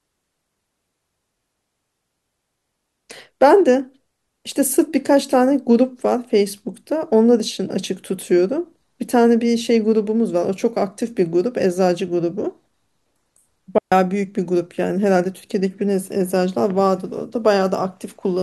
Ben de işte sırf birkaç tane grup var Facebook'ta. Onlar için açık tutuyorum. Bir tane bir şey grubumuz var. O çok aktif bir grup. Eczacı grubu. Bayağı büyük bir grup yani. Herhalde Türkiye'de hiçbir nez- eczacılar vardır orada. Bayağı da aktif